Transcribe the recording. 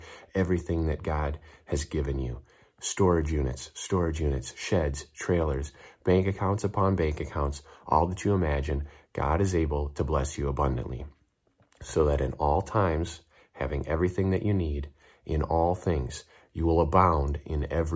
everything that God has given you storage units, storage units, sheds, trailers, bank accounts upon bank accounts, all that you imagine, God is able to bless you abundantly. So that in all times, having everything that you need, in all things, you will abound in every